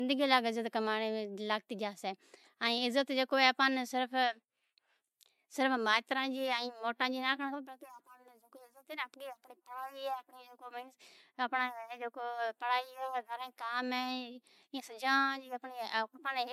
زندگی لاگےی جا چھی۔ ایں عزت جکو ھی آپان صرف مایتراں جی ایں موٹاں جی نا کنرنڑ کپی، پر پاڑی ایں سجاں جی